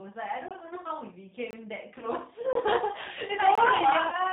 close like I don't even know how we became that close like how ah